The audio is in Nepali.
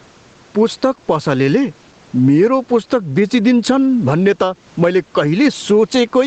पुस्तक पसलेले मेरो पुस्तक बेचिदिन्छन् भन्ने त मैले कहिल्यै सोचेकै